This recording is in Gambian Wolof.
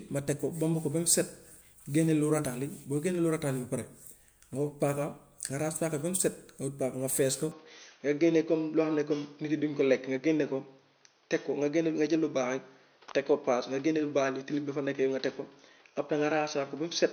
ma teg ko bomb ko ba mu set génne lu ratax li, boo génnee lu ratax li ba pare nga wut paaka, nga raxas paaka bi ba mu set nga wut paaka nga fees ko, nga génnee comme loo xam ne comme nit yi du ñu ko lekk nga génne ko teg ko, nga génne nga jël lu baax li teg ko palaas nga génne lu baax li tilim bu fa nekk yow nga teg ko, après nga raxasaat ko ba mu set